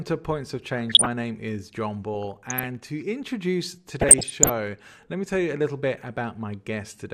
to Points of Change. My name is John Ball, and to introduce today's show, let me tell you a little bit about my guest